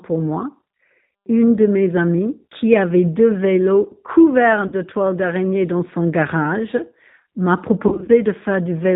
pour moi. Une de mes amies, qui avait deux vélos couverts de toiles d'araignée dans son garage, m'a proposé de faire du vélo